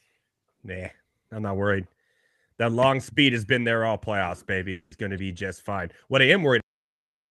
Nah, I'm not worried. That long speed has been there all playoffs, baby. going to be just fine. What I am worried having